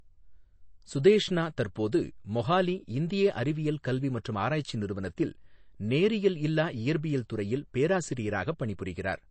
சுதேஷ்னா தற்போது மொஹாலி இந்திய அறிவியல் கல்வி மற்றும் ஆராய்ச்சி நிறுவனத்தில் நேரியல் இல்லா இயற்பியல் துறையில் பேராசிரியராக பணிபுரிகிறார்.